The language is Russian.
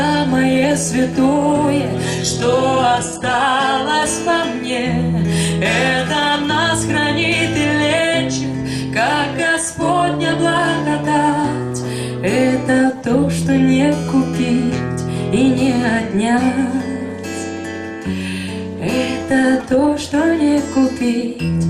самое святое, что осталось во мне. Это нас хранит и лечит, как Господня благодать. Это то, что не купить и не отнять. Это то, что не купить